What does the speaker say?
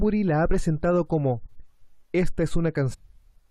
la ha presentado como: ""esta es una canción